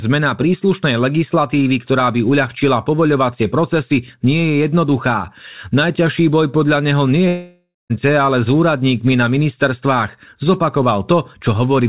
zmena príslušnej legislatívy, ktorá by uľahčila povoľovacie procesy, nie je jednoduchá. Najťažší boj podľa neho nie parlamente, ale s úradníkmi na ministerstvách. Zopakoval to, čo hovorili